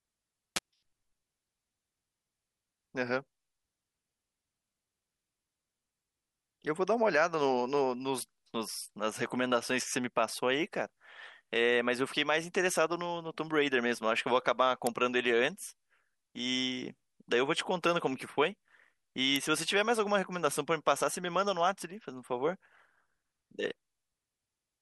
aham. Eu vou dar uma olhada no, no- nos, nos- nas recomendações que você me passou aí, cara. É, mas eu fiquei mais interessado no, no Tomb Raider mesmo. Eu acho que eu vou acabar comprando ele antes. E daí eu vou te contando como que foi. E se você tiver mais alguma recomendação pra me passar, você me manda no WhatsApp ali, fazendo um favor. É,